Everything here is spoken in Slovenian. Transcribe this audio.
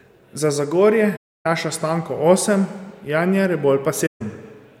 Za Zagorje Tjaša Stanko osem, Janja Rebolj pa sedem.